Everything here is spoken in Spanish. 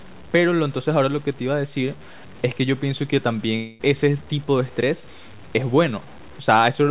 pero lo, entonces ahora lo que te iba a decir es que yo pienso que también ese tipo de estrés es bueno. O sea, eso,